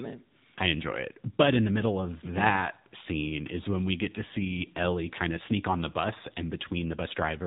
moment I enjoy it. But in the middle of mm-hmm. that scene is when we get to see Ellie kind of sneak on the bus and between the bus driver